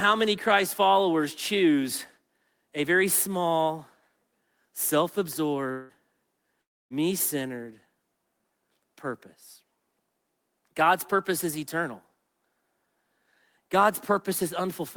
how many Christ followers choose a very small, self absorbed, me centered purpose? God's purpose is eternal, God's purpose is unfulfilled.